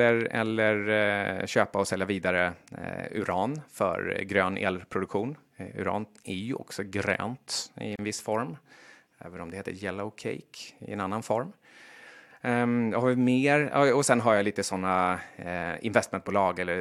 eller köpa och sälja vidare uran för grön elproduktion. Uran är ju också grönt i en viss form även om det heter Yellow Cake i en annan form. Um, har vi mer? Och sen har jag lite sådana eh, investmentbolag eller